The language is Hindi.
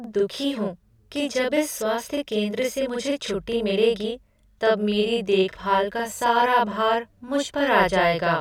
दुखी कि जब इस स्वास्थ्य केंद्र से मुझे छुट्टी मिलेगी तब मेरी देखभाल का सारा भार मुझ पर आ जाएगा।